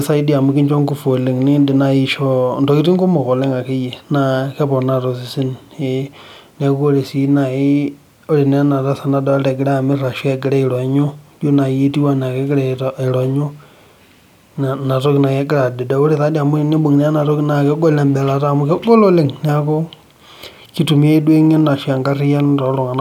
kisaidia amu kisho nkufu oleng. nidim naaji aishoo ntokitin kumok akeyie, naa keponaa tosesen, neku ore sii naaji ore naa ena tasat nadoolta egira amir, egira aironyu. ijo naaji ketiu anaa kegira aironyu. ina toki naaji egira adedeu. ore naji amu enibung'naa ena toki amu kegol embelata. kegol oleng. neeku kitumiae duo engeno ashu enkariyiano tooltunganak